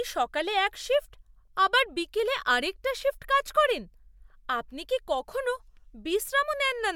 সকালে এক শিফ্ট আবার বিকেলে আরেকটা শিফ্ট কাজ করেন! আপনি কি কখনও বিশ্রামও নেন না